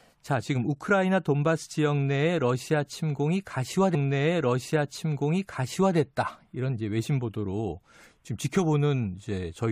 자, 지금 우크라이나 돈바스 지역 내에 러시아 침공이 가시화됐다. 이런 이제 외신 보도로 지금 지켜보는 이제 저희도